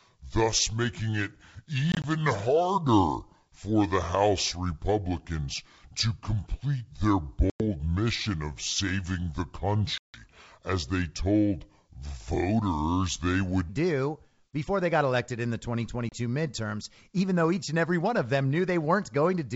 thus making it even harder for the House Republicans to complete their bold mission of saving the country, as they told voters they would do before they got elected in the 2022 midterms, even though each and every one of them knew they weren't going to